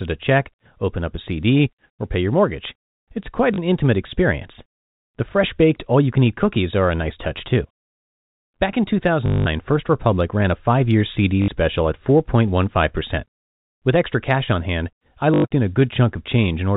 a check, open up a CD, or pay your mortgage. It's quite an intimate experience. The fresh baked, all you can eat cookies are a nice touch, too. Back in 2009, First Republic ran a five year CD special at 4.15%. With extra cash on hand, I locked in a good chunk of change in